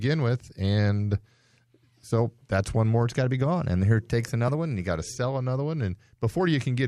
begin with. And so that's one more. It's got to be gone. And here it takes another one, and you got to sell another one. And before you can get